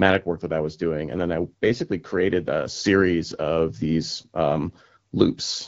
thematic work that I was doing, and then I basically created a series of these um, loops.